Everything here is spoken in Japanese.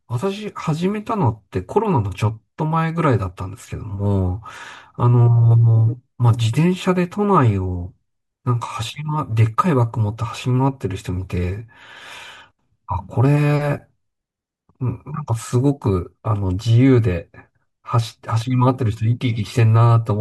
私始めたのってコロナのちょっと前ぐらいだったんですけども、あのーまあ、自転車で都内を、なんか走りま、でっかいバッグ持って走り回ってる人見て、あ、これ、うん、なんかすごく、あの、自由で、走、走り回ってる人、生き生きしてんなと思